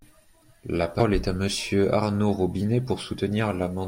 La parole est à Monsieur Arnaud Robinet, pour soutenir